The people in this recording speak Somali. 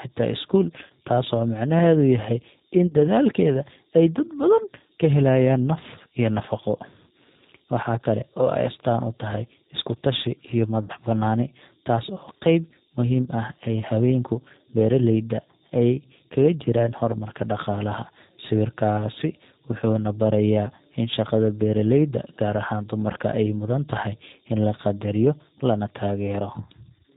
xitaa iskuul, taasoo micnaheedu yahay in dadaalkeeda ay dad badan ka helayaan naf iyo nafaqo. Waxaa kale oo ay astaan u tahay iskutashi iyo madax-bannaani, taasoo ah qayb muhiim ah oo ay haweenka beeraleyda ah kaga jiraan horumarka dhaqaalaha. Sawirkaasi wuxuu na barayaa in shaqada beeraleyda, gaar ahaan dumarka, ay mudan tahay in la qadariyo lana taageero.